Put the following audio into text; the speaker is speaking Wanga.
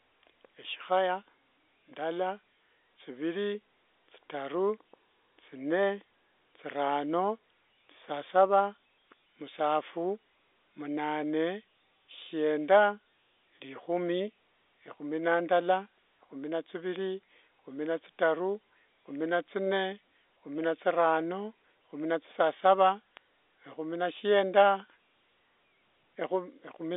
Eshikhaya, ndala, thiviri, thitaru, thine, thirano, thisasava, musafu, munane, shienda, rhikhumi, ekhumi nandala, ekhumi na thiviri, ekhumi na thitaru, ekhumi na thine, ekhumi na thirano, ekhumi na thisasava, ekhumi na musaphu ekhumi na shienda, ekhumi ekhumi